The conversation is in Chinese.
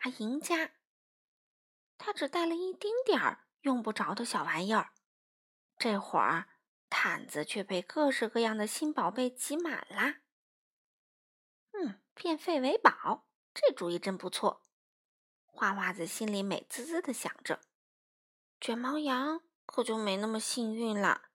赢家，他只带了一丁点儿用不着的小玩意儿，这会儿。毯子却被各式各样的新宝贝挤满啦。嗯，变废为宝，这主意真不错。花袜子心里美滋滋地想着。卷毛羊可就没那么幸运了。